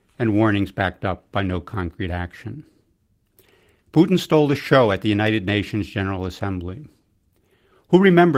and warnings backed up by no concrete action. Putin stole the show at the United Nations General Assembly. Who remembers